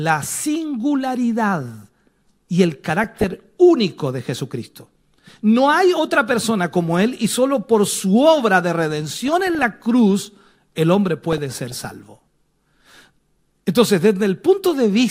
la singularidad y el carácter único de Jesucristo. No hay otra persona como Él y solo por su obra de redención en la cruz el hombre puede ser salvo. Entonces, desde el punto de